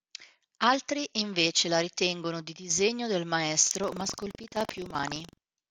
Altri invece la ritengono di disegno del maestro ma scolpita a più mani.